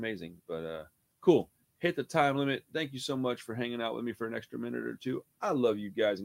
amazing. But uh cool hit the time limit. Thank you so much for hanging out with me for an extra minute or two. I love you guys